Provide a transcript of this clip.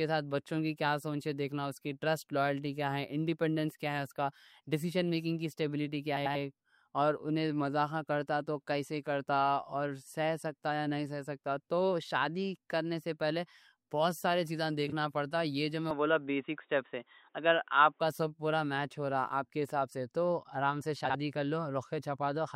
ساتھ بچوں کی کیا سوچیں دیکھنا۔ اس کی ٹرسٹ، لائلٹی کیا ہے، انڈیپنڈنس کیا ہے، اس کا ڈیسیشن میکنگ کی سٹیبلیٹی کیا ہے، اور مذاق کرتا تو کیسے کرتا، اور سہ سکتا یا نہیں سہ سکتا۔ تو شادی کرنے سے پہلے بہت سارے چیزاں دیکھنا پڑتا۔ یہ جو میں بولا بیسک سٹیپس، اگر آپ کا سب پورا میچ ہو رہا آپ کے حساب سے تو آرام سے شادی کر لو، رکھے چھپا دو،